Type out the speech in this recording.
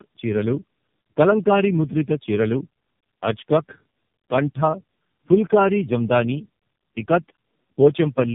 చీరలు, కలంకారీ ముద్రిత చీరలు, అజ్కఖ్, కంఠ, ఫుల్కారీ జమదాని, ఇకత్, పోచంపల్లి,